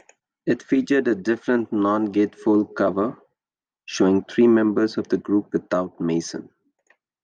It featured a different non-gatefold cover showing three members of the group without Mason.